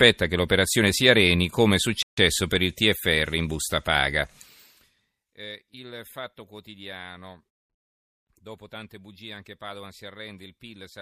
che l'operazione sia Reni, come è successo per il TFR in busta paga. Eh, il fatto quotidiano. Dopo tante bugie anche Padovan si arrende, il PIL sarà